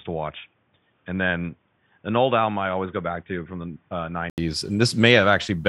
to watch. And then an old album I always go back to from the uh, '90s, and this may have actually